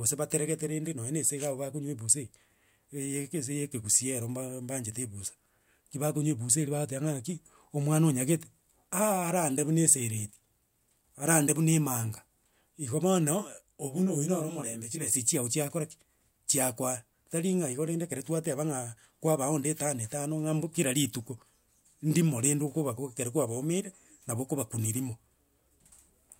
ebusaa. bategerete rende nonya esege agwo bakonywa ebusaa enywo. Eye ense eye nyeito ye ekegusii baachete ebusaa. Ki bakonywa ebusaa iri. bagotemba buna ngakii omwana onyagete aa arande buna esereti arande buna emanga. Igo bono oyu noro omorembe chibesa chiao. chiakora ki? Chiakora tari nga igo rende twateba nga. kwa baa onde etanoetano. nga nkera vituko. Ndimo rende okobaa ekero kwa baumeire. nabo okobakuni rimo.